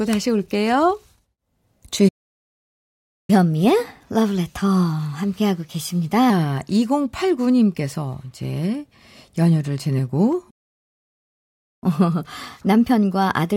다시 올게요. 주현미의 러브레터 함께하고 계십니다. 2089님께서 이제 연휴를 지내고 남편과 아들